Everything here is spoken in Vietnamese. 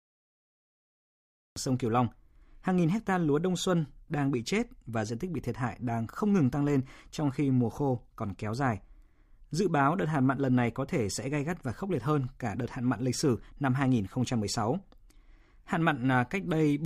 trọng sông Kiều Long. Hàng nghìn hecta lúa đông xuân đang bị chết và diện tích bị thiệt hại đang không ngừng tăng lên trong khi mùa khô còn kéo dài. Dự báo đợt hạn mặn lần này có thể sẽ gay gắt và khốc liệt hơn cả đợt hạn mặn lịch sử năm 2016. Hạn mặn à, cách đây